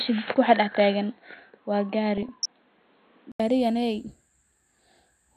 Meshan waxa dhax taagan waa gaari, gaariganey